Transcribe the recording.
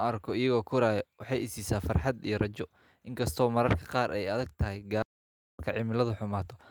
balaastiig hufan oo u oggolaanaya in iftiinka qorraxda soo galo, isla markaana ka hortaga in kulaylka gudaha uu baxo,